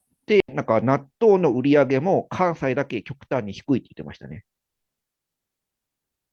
で、なんか納豆の売り上げも関西だけ極端に低いって言ってましたね。